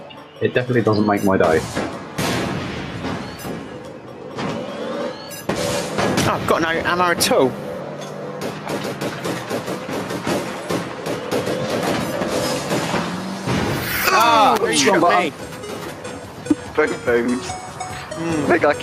It definitely doesn't make my day. Oh, I've got no ammo at all. Ah, oh, Boom, boom. Mm. I think I